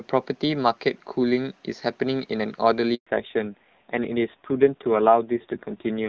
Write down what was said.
property market cooling is happening in an orderly fashion and IT is prudent to allow this to continue